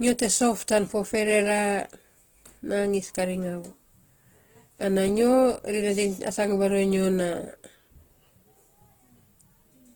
Nyo te sof tan fo ferera, nangis karing au. Ana nyo, ri nating asang varanyyo naa